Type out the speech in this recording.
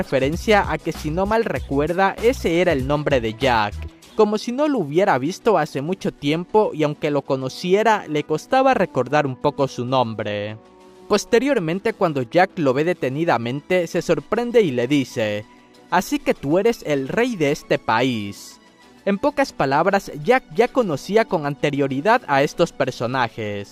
referencia a que si no mal recuerda, ese era el nombre de Jack. Como si no lo hubiera visto hace mucho tiempo y aunque lo conociera, le costaba recordar un poco su nombre. Posteriormente, cuando Jack lo ve detenidamente, se sorprende y le dice, Así que tú eres el rey de este país. En pocas palabras, Jack ya conocía con anterioridad a estos personajes.